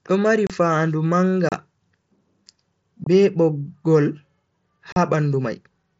do mari fandu manga be boggol ha bandu mai.